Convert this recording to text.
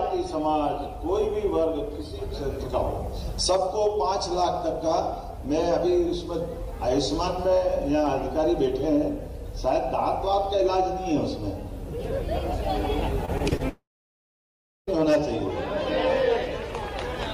जाति समाज कोई भी वर्ग किसी क्षेत्र का हो सबको पांच लाख तक का मैं अभी उसमें आयुष्मान में यहाँ अधिकारी बैठे हैं शायद दांत वात का इलाज नहीं है उसमें नहीं होना चाहिए